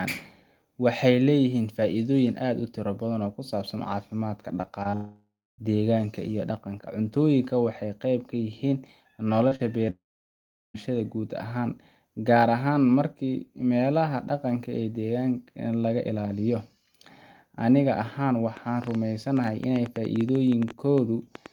waxay leyihin faidoyin aad utira badhan oo kusabsan cafimadka daqalaha deganka cuntoyinka waxay qeyb kayin nolosha bulshada gud ahan marki melaha daqanka deganka laga ilaliyo aniga ahan waxan rumesanahay inay faidoyin kow